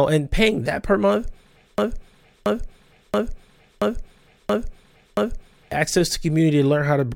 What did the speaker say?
and paying that per month. access to community to learn how to